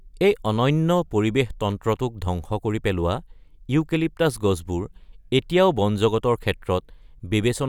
এই অনন্য পৰিৱেশতন্ত্ৰটোক ধ্বংস কৰি পেলোৱা ইউকেলিপ্টাছ গছবোৰ এতিয়াও বনজগতৰ ক্ষেত্ৰত বিবেচনাৰ